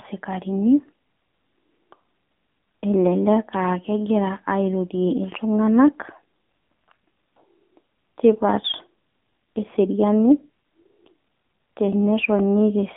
iloosikarini elelek ah kegira airorie iltunganak tipat eseriani tenetoni